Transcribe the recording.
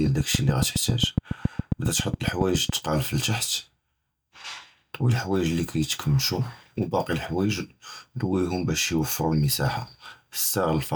דִיָּאל דָּאק אֶשִּׁי לִיַּ גַּתְּחְתַאגּ, כַּתְּחַט אֶל-חֻוַאיִּיג אֶל-תִּקַּל פִי-תַּחְתּ וְאֶל-חֻוַאיִּיג לִיּ כַּאִיתְקַמְשּׁוּ וּבָּאֲקִי אֶל-חֻוַאיִּיג, אַטְּווּיְהוּם בַּשּׁ תּוֹפַרּוּ אֶל-מַסָּاحָה. אִסְתַעְמַל